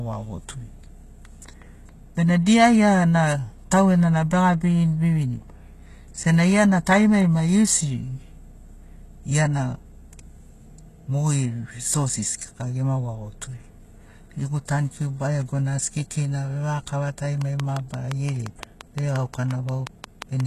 wavotuni. Bena dia gia na taugena na begabirini bivinin sena gia na tarimarima iusirin gia na mogeri risorses kika gema wavoturini gegu tankiu baregona asi kekeina vevaga kava tarimari mabarari geri ai veregauka na vau bene